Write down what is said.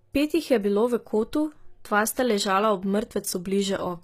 Pet jih je bilo v kotu, dva sta ležala ob mrtvecu bliže